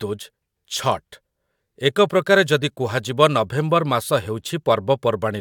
ଛଠ୍ - ଏକ ପ୍ରକାରେ ଯଦି କୁହାଯିବ, ନଭେମ୍ବର ମାସ ହେଉଛି ପର୍ବପର୍ବାଣୀର